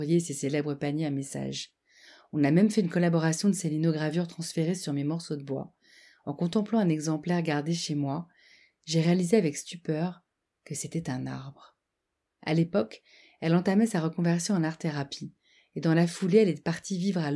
Fourier ses célèbres paniers à messages. On a même fait une collaboration de ces linogravures transférées sur mes morceaux de bois, en contemplant un exemplaire gardé chez moi, j'ai réalisé avec stupeur que c'était un arbre. À l'époque, elle entamait sa reconversion en art-thérapie, et dans la foulée, elle est partie vivre à